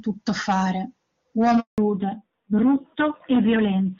tuttofare, uomo rude, brutto e violento.